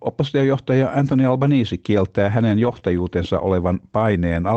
oppositiojohtaja Anthony Albanese kieltää hänen johtajuutensa olevan paineen